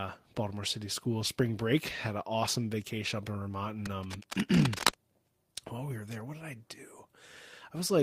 uh, Baltimore City School spring break. Had an awesome vacation up in Vermont, and um, while we were there, what did I do? I was